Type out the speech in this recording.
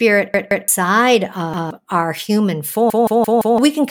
spirit outside of our human form that we can